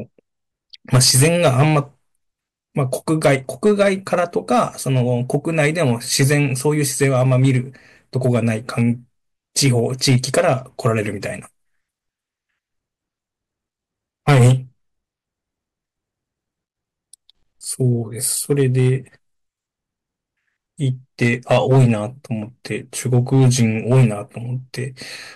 まあ自然があんままあ、国外、国外からとか、その国内でも自然、そういう自然はあんま見るとこがない環地方、地域から来られるみたいな。はい。そうです。それで行って、あ、多いなと思って、中国人多いなと思って、